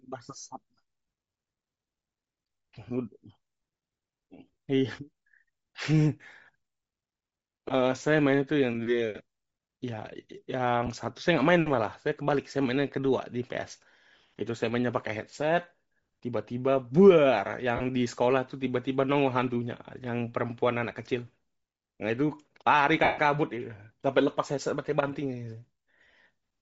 penyembah sesat iya Eh, saya main itu yang dia ya yang satu saya nggak main malah saya kebalik saya main yang kedua di PS itu saya mainnya pakai headset tiba-tiba buar yang di sekolah tuh tiba-tiba nongol hantunya yang perempuan anak kecil nah itu lari kabut itu sampai lepas headset pakai banting gitu.